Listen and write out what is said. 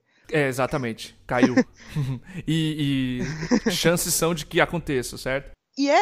É, exatamente. Caiu. e, e chances são de que aconteça, certo? E é,